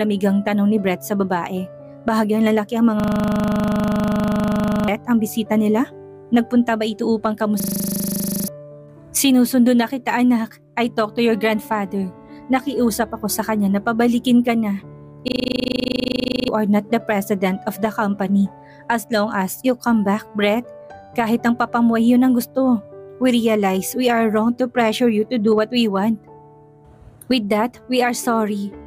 kalamigang tanong ni Brett sa babae. Bahagyang lalaki ang mga Brett ang bisita nila? Nagpunta ba ito upang kamustahin Sinusundo na kita anak. I talk to your grandfather. Nakiusap ako sa kanya na pabalikin ka niya. It you are not the president of the company as long as you come back, Brett. Kahit ang papamuhay yun ang gusto. We realize we are wrong to pressure you to do what we want. With that, we are sorry.